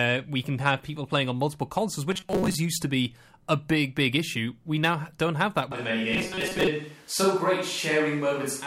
we can have people playing on multiple consoles, which always used to be a big, big issue. We now don't have that with many games, and it's been so great sharing moments